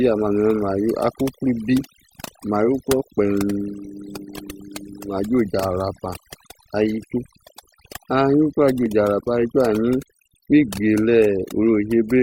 ah-meh ali meh-meh. aku-krui ibi. mayu-kruor kpeeee emmmm ah-juoji-arapah. ayichu. ahia yah-yu-ukruor ah-juojarapah ayi chu anyi. mi. gbeileeeh-oro-heibeim.